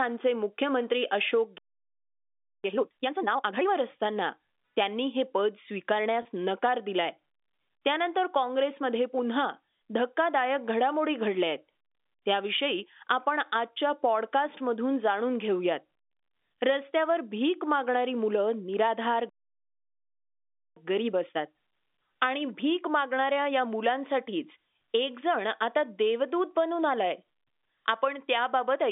मुख्यमंत्री अशोक गेहलोत यांचं नाव आघाडीवर असताना त्यांनी हे पद स्वीकारण्यास नकार दिलाय त्यानंतर काँग्रेसमध्ये पुन्हा धक्कादायक घडामोडी घडल्या आहेत त्याविषयी आपण आजच्या पॉडकास्टमधून जाणून घेऊयात रस्त्यावर भीक मागणारी मुलं निराधार गरीब असतात आणि भीक मागणाऱ्या या मुलांसाठीच एक जण आता देवदूत बनून आलाय आपण त्याबाबत